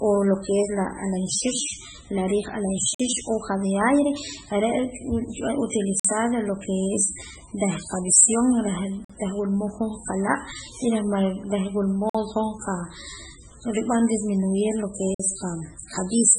o lo que es la alaanxix la riij alaanxix hoja de aire kib'an utilizar lo que es reh que visión reh wula mood hoj nqa' laa' reh wula mood hoj qa rib'an disminuir qavista.